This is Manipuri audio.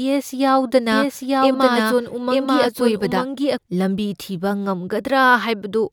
ꯑꯦꯁ. ꯌꯥꯎꯗꯅ ꯑꯦꯃꯖꯣꯟ ꯎꯃꯪꯒꯤ ꯑꯀꯣꯏꯕꯗ ꯂꯝꯕꯤ ꯊꯤꯕ ꯉꯝꯒꯗ꯭ꯔꯥ ꯍꯥꯏꯕꯗꯨ